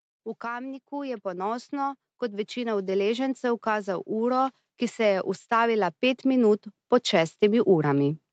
V Kamniku je ponosno, kot večina udeležencev, kazal uro, ki se je ustavila pet minut pod šestimi urami.